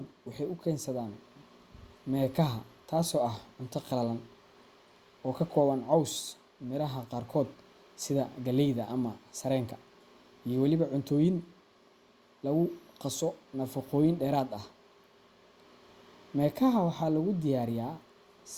waxay u keensadaan mekaha taasoo ah cunto qallalan oo ka kooban caws, miraha qaarkood sida galleyda ama sarreenka, iyo waliba cuntooyin lagu qaso nafaqooyin dheeraad ah. Mekaha waxaa lagu diyaariyaa si